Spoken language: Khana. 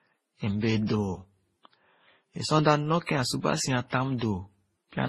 Mbẽɛ̃ dõõ. E sor mda nɔ ke-asuba si-an tam dõõ